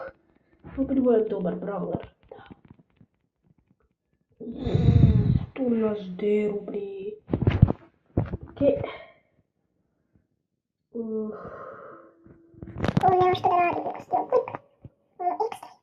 Uh, opet bude dobar brawler. Tu non sderubri. Che. Okej. Uh, ovo nema što da radim, nego stio klip.